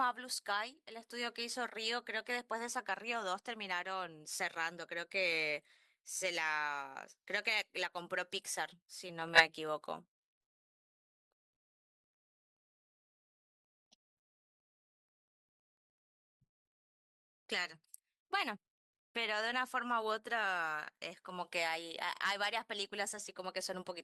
llamaba Blue Sky, el estudio que hizo Río, creo que después de sacar Río 2 terminaron cerrando, creo que se la, creo que la compró Pixar, si no me equivoco. Claro. Bueno. Pero de una forma u otra es como que hay, ha- hay varias películas así como que son un poquito